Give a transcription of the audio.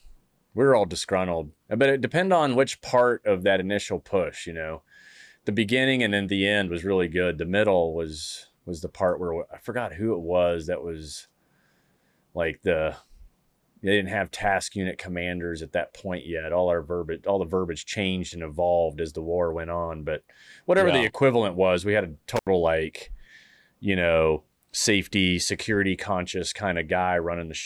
we were all disgruntled. But it depended on which part of that initial push, you know. The beginning and then the end was really good. The middle was was the part where I forgot who it was that was like the they didn't have task unit commanders at that point yet. All our verbiage, all the verbiage changed and evolved as the war went on. But whatever yeah. the equivalent was, we had a total like, you know, safety, security conscious kind of guy running the